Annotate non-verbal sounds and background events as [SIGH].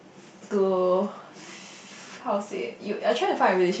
to [BREATH] how say you I try to find a